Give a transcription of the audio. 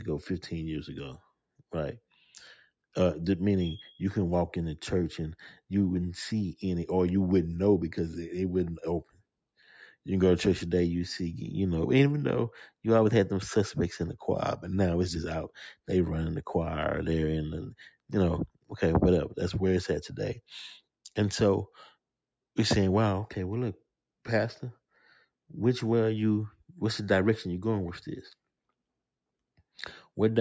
ago, fifteen years ago, right? Uh, meaning you can walk in the church and you wouldn't see any, or you wouldn't know because it, it wouldn't open. You can go to church today, you see, you know, even though you always had them suspects in the choir, but now it's just out. They run in the choir, they're in, the, you know, okay, whatever. That's where it's at today. And so we're saying, wow, okay, well, look, Pastor, which way are you, what's the direction you're going with this? What